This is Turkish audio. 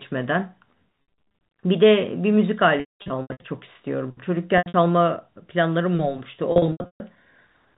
geçmeden. Bir de bir müzik aleti çalmak çok istiyorum. Çocukken çalma planlarım olmuştu, olmadı.